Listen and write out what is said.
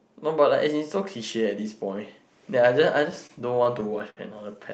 no but like as in so cliche this point that I just I just don't want to watch another palace